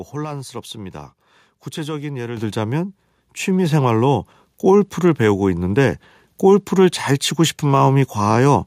혼란스럽습니다. 구체적인 예를 들자면 취미 생활로 골프를 배우고 있는데 골프를 잘 치고 싶은 마음이 과하여